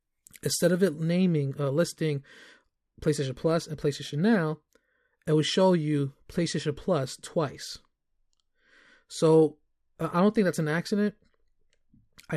instead of it naming uh, listing PlayStation Plus and PlayStation Now, it would show you PlayStation Plus twice. So uh, I don't think that's an accident. I